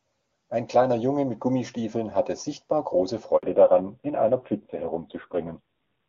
Ein kleiner Junge mit Gummistiefeln hatte sichtbar große Freude daran, in einer Pfütze herumzuspringen.